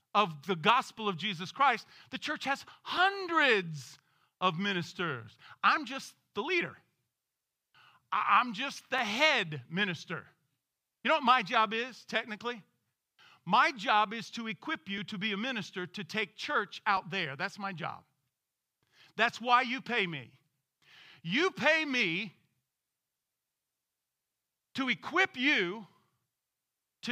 of the gospel of Jesus Christ. The church has hundreds of ministers. I'm just the leader, I'm just the head minister. You know what my job is, technically? My job is to equip you to be a minister to take church out there. That's my job. That's why you pay me. You pay me to equip you to